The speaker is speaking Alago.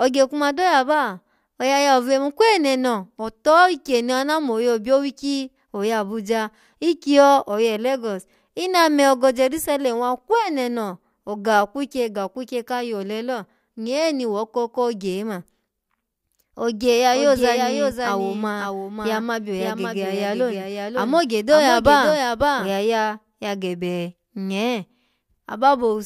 Ogye kuma do yaba, oya yawu vebe man-kweneno oto ikyeni ana mo yo obi, owukyi oya abuja, ikyiyo oyo lagos, iname ogo jerusalen wa, kweneno oga kwukye ga kwukye ka yole lo nye ni woko kogye oma ogye ya yoza nawo ma oya ma byo ya gege ya ya lo ni amma ogye do yaba oya ya ya gebe nye aba bo